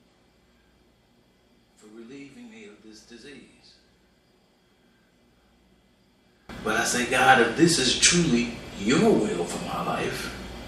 for relieving me of this disease. But I say, God, if this is truly your will for my life,